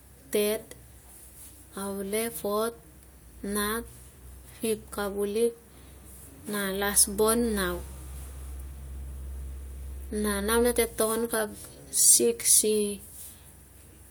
ted, aule fot nat fift kavulik, na las bon nau. Na nau nate togon kag six i